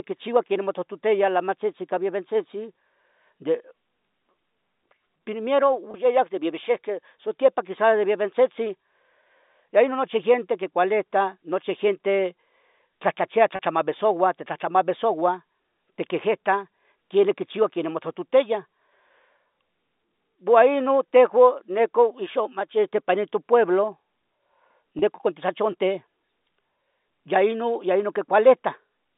quichiua quenih motohtotiya in lamatzitzin ica in vevetzitzin de primiero oyayah de vevexehqueh sutepa quisas de veventzitzeh ya ion nochi gente quicualita nochi gente tlahtlachiya tlahtlamovisoua titlamovisouah tiquihitah quenih quichiua quenih motohtotiyah uan inon tejun neco ixo ipan nen topueblo neco xiachonten ya inon quicualetah